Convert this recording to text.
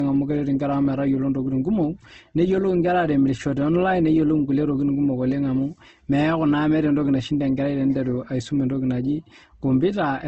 amu keret nkera aang metayiolo ntokitin kumok amu meeta entoki naishinda enkerai teniteru aisum entoki naji komputa